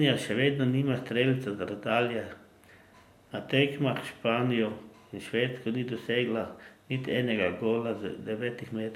še vedno nima strelca z razdalje, na tekmah s Španijo in Švedsko ni dosegla niti enega gola z devetih